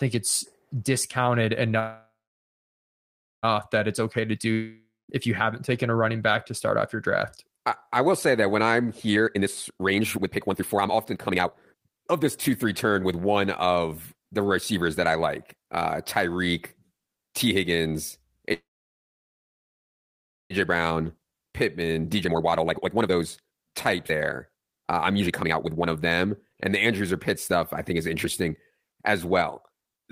think it's discounted enough that it's okay to do if you haven't taken a running back to start off your draft? I will say that when I'm here in this range with pick one through four, I'm often coming out of this two three turn with one of the receivers that I like uh, Tyreek, Tee Higgins, AJ Brown, Pittman, DJ Moore, Waddle, like like one of those types there. Uh, I'm usually coming out with one of them, and the Andrews or Pitt stuff I think is interesting as well